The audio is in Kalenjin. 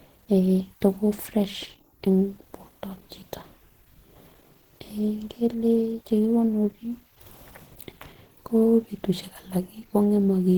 eh toko fresh en bortab chito en Ingele chekikonor ko betushek alak kongemokos